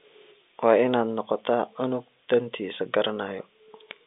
Waad ina noqota cunuq dhantisaa karanayo.